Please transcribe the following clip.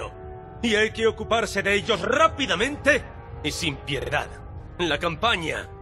Y hay que ocuparse de ellos rápidamente y sin piedad. La campaña